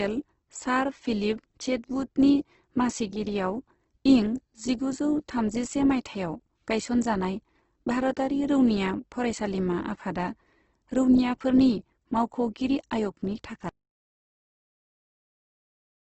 सार Philip चेटवुडनि मासिगिरिआव इं जिगुजौ थामजिसे माइथायाव गायसनजानाय भारतारि रौनिया फरायसालिमा आफादा रौनियाफोरनि मावख'गिरि आय'गनि थाखाय